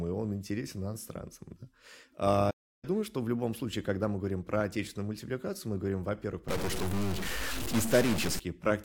и он интересен иностранцам. Да? А, думаю, что в любом случае, когда мы говорим про отечественную мультипликацию, мы говорим, во-первых, про то, что в ней исторически